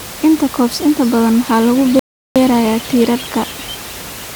Intercrop inta badan marka lagu beerayo tiirarka."